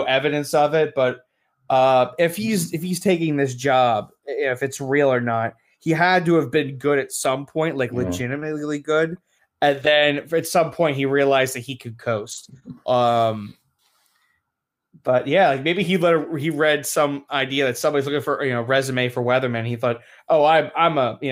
evidence of it. But uh, if he's if he's taking this job, if it's real or not, he had to have been good at some point, like yeah. legitimately good. And then at some point he realized that he could coast. Um, but yeah, like maybe he let he read some idea that somebody's looking for you know resume for weatherman. He thought, oh, I'm I'm a you